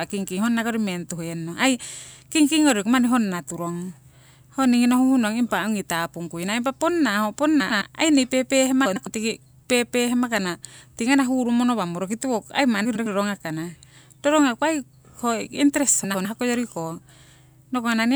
kingking honnakori meng tuhennong, ai kingking ngori roki manni honna turong, ho ningi nohu'nong impa ongi taapungkuina. Impa ponna ho ponna ai nii pepehmakong tiki pepehmakana tii ngana huuru monowamo rokitiwo aii manni roki rorongakana, rorongaku aii hoi interest honna hokoyoriko. Nokongana nee